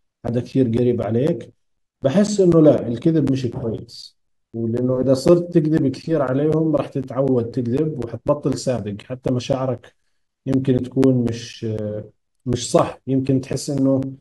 حدا كثير قريب عليك بحس إنه لا الكذب مش كويس ولأنه إذا صرت تكذب كثير عليهم راح تتعود تكذب وحتبطل صادق حتى مشاعرك يمكن تكون مش مش صح يمكن تحس انه